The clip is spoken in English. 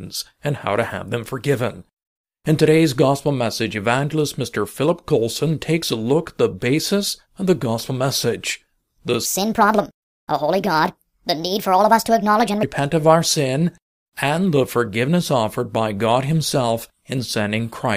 and how to have them forgiven. In today's gospel message, evangelist Mr. Philip Colson takes a look at the basis of the gospel message the sin problem, a holy God, the need for all of us to acknowledge and repent of our sin, and the forgiveness offered by God Himself in sending Christ